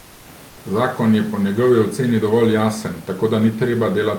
Zakon je po njegovi oceni dovolj jasen, tako da ni treba delati